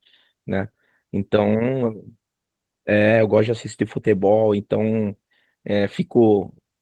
né? Então, É, eu gosto de assistir futebol, então é, fico,